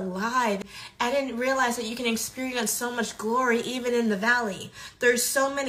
alive. I didn't realize that you can experience so much glory even in the valley. There's so many